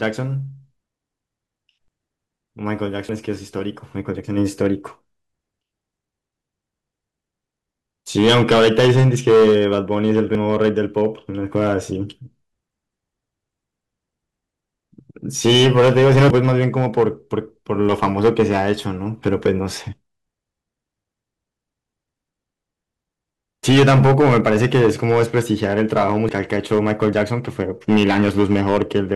Jackson. Michael Jackson es que es histórico. Michael Jackson es histórico. Sí, aunque ahorita dicen que Bad Bunny es el nuevo rey del pop, una cosa así. Sí, por eso te digo, sino pop es más bien como por, por, por lo famoso que se ha hecho, ¿no? Pero pues no sé. Sí, yo tampoco, me parece que es como desprestigiar el trabajo musical que ha hecho Michael Jackson, que fue mil años luz mejor que el de,